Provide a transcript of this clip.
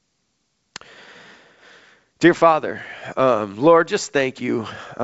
Dear Father, um, Lord, just thank you.